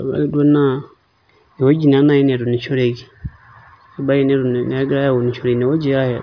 ewuei neunishoreki ebaiki negirai aunisho ashu